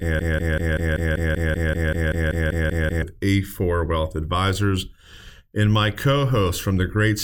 with A4 Wealth Advisors, and my co host from the great